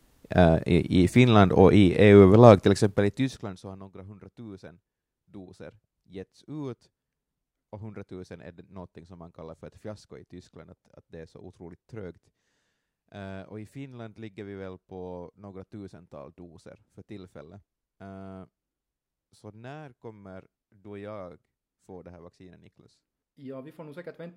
eh, i, Finland och i EU överlag. Till exempel i Tyskland så har några hundratusen doser getts ut, och hundratusen är någonting som man kallar för ett fiasko i Tyskland, att, att det är så otroligt trögt. Eh, och i Finland ligger vi väl på några tusental doser för tillfället. Eh, så när kommer du och jag få det här vaccinet, Niklas? Ja, vi får nog säkert vänta